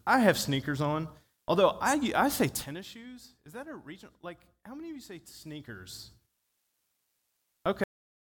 I have sneakers on. Although I, I say tennis shoes. Is that a region? Like, how many of you say sneakers? Okay,